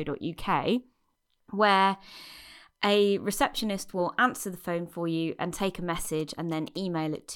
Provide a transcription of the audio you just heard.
where a receptionist will answer the phone for you and take a message and then email it to